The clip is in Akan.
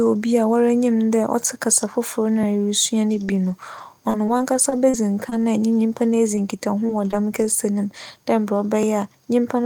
obi a woara nyim dɛ ͻtse kasa fofor no a erusua no bi no, ͻno w'ankasa bedzi kan nye nyimpa no edzi nkitaho wͻ dɛm kasa no mu dɛ mbrɛ ͻbɛyɛ a nyimpa no